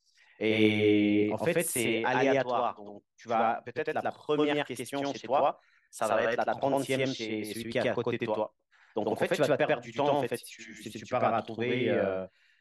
Et en fait, c'est aléatoire. Donc, tu vas peut-être la première question chez toi, ça va être la trentième chez celui qui est à côté de toi. Donc, en fait, tu vas te perdre du temps, en fait, si tu, si tu pars à trouver euh,